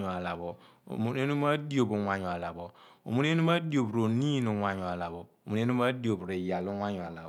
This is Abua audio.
alah pho omuninium a diop uwayu alah pho omuniniom a diop roniin uwayow alha pho omunemum a diop riyaal uwangu alha